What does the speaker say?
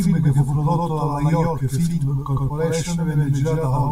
film, che fu prodotto dalla Yorke Film Corporation, venne girato a